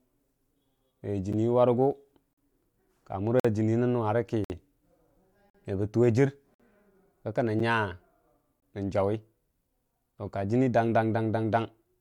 yai jənni warəgu ka mura kənni nən nuea mebə juwe jir ka nən nya nər jaw ka yaggi jənniwu dang dang dang